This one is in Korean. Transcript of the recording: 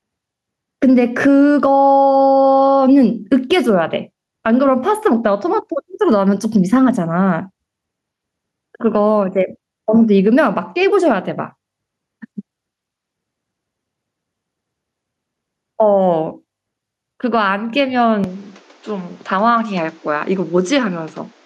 근데 그거는 으깨줘야 돼. 안 그러면 파스타 먹다가 토마토 통째로 나오면 조금 이상하잖아. 그거 이제 어느 정도 익으면 막 깨부셔야 돼, 막. 어. 그거 안 깨면 좀 당황해 할 거야. 이거 뭐지? 하면서.